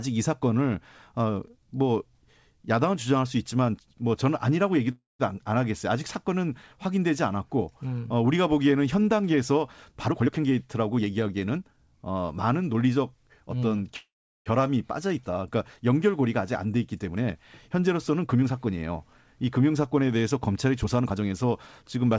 아직 이 사건을 어, 뭐 야당은 주장할 수 있지만 뭐 저는 아니라고 얘기도 안, 안 하겠어요. 아직 사건은 확인되지 않았고 음. 어, 우리가 보기에는 현 단계에서 바로 권력형 게이트라고 얘기하기에는 어, 많은 논리적 어떤 음. 결함이 빠져 있다. 그러니까 연결고리가 아직 안 돼 있기 때문에 현재로서는 금융 사건이에요. 이 금융 사건에 대해서 검찰이 조사하는 과정에서 지금